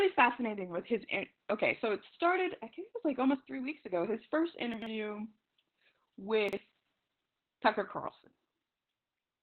fascinating with his okay, so it started, I think it was like almost three weeks ago, his first interview with Tucker Carlson.